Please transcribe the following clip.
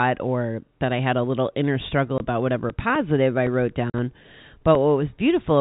or that I had a little inner struggle about whatever positive I wrote down. But what was beautiful